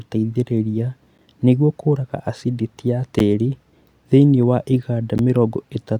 gũteithĩrĩria nĩguo kũrũnga acidity ya tĩĩri thĩinĩ wa iganda mĩrongo ĩtatũ